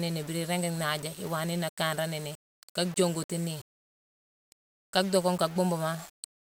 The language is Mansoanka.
nini mbiri iringi naaja, iwaana nu kanra nini ka jongutini, kaa dhocka nka bhuubuma,